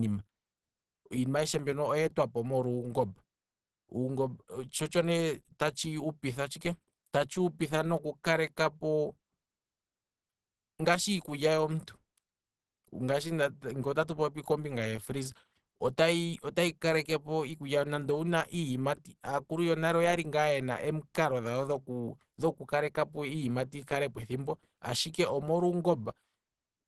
iinima, iinima ayishe mbyono oyeetwapo molwa uungomba, tsho otsho ne tatshi hupitha tshike tatshi upitha noku kalekapo ngaashi iikulya yomuntu, ngaashi ngele otatu popi kombinga yee freezer, otayi otayi kalekepo iikulya nande owuna iiyimati, aakulu yonale oyali ngaa yena em'kalo dhawo dhoku dhoku kalekapo iiyimati yawo yi kalepo ethimbo, ashike omolwa uungomba